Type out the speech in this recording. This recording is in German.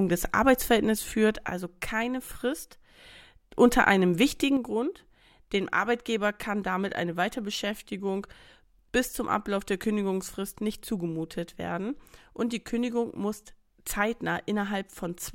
des Arbeitsverhältnisses führt, also keine Frist, unter einem wichtigen Grund, dem Arbeitgeber kann damit eine Weiterbeschäftigung bis zum Ablauf der Kündigungsfrist nicht zugemutet werden und die Kündigung muss zeitnah innerhalb von